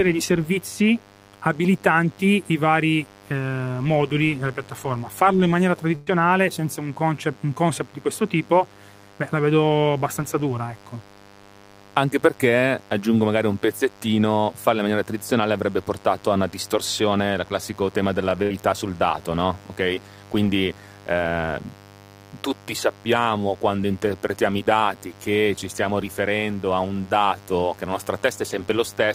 serie di servizi abilitanti i vari eh, moduli della piattaforma. Farlo in maniera tradizionale, senza un concept, un concept di questo tipo, Beh, la vedo abbastanza dura, ecco. Anche perché, aggiungo magari un pezzettino, farla in maniera tradizionale avrebbe portato a una distorsione, il classico tema della verità sul dato, no? Ok? Quindi... Eh, tutti sappiamo quando interpretiamo i dati che ci stiamo riferendo a un dato che nella nostra testa è sempre lo